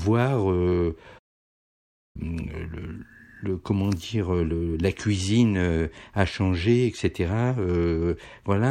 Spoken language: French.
voir le, comment dire la cuisine a changé etc voilà